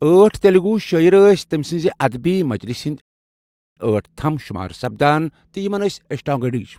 ٲٹھ تیلگو شٲعر ٲسۍ تٔمۍ سٕنٛزِ ادبی مجلسہِ ہٕنٛدۍ ٲٹھ تھم شمار سپدان تہٕ یِمن ٲسۍ اشٹا گڑِج